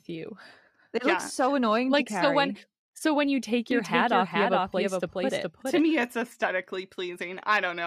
you. They yeah. look so annoying. Like so when so when you take your hat off, you have a place to put it. To me, it's aesthetically pleasing. I don't